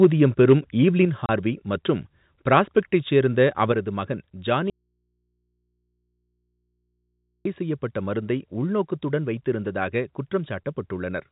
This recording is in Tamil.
ஓய்வூதியம் பெறும் ஈவ்லின் ஹார்வி மற்றும் பிராஸ்பெக்டைச் சேர்ந்த அவரது மகன் ஜானி தடைசெய்யப்பட்ட மருந்தை உள்நோக்கத்துடன் வைத்திருந்ததாக குற்றம் சாட்டப்பட்டுள்ளனர்.